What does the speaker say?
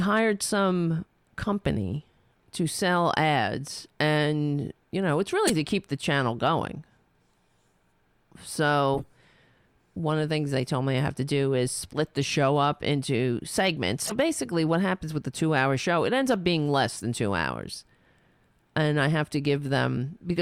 hired some company to sell ads, and you know it's really to keep the channel going. So one of the things they told me I have to do is split the show up into segments. So basically, what happens with the two hour show, it ends up being less than two hours. And I have to give them, because